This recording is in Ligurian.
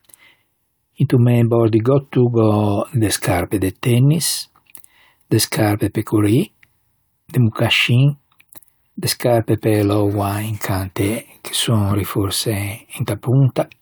Into mæ bordigòtto gh'ò de scarpe de tennis, de scarpe pe corrî, de mocascin, de scarpe pe louâ in cantê che son rinforsæ inta ponta,